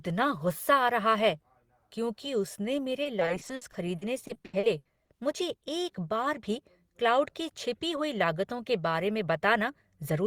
कितना गुस्सा आ रहा है, क्योंकि उसने मेरे लाइसेंस खरीदने से पहले मुझे एक बार भी क्लाउड की छिपी हुई लागतों के बारे में बताना ज़रूरी